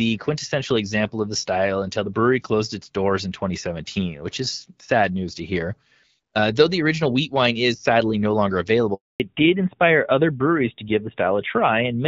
the quintessential example of the style until the brewery closed its doors in 2017, which is sad news to hear. Uh, though the original wheat wine is sadly no longer available, it did inspire other breweries to give the style a try, and